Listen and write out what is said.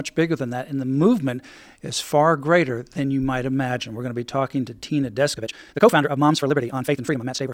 much bigger than that, and the movement is far greater than you might imagine. We're going to be talking to Tina Descovich, the co founder of Moms for Liberty on Faith and Freedom. I'm Matt Staver,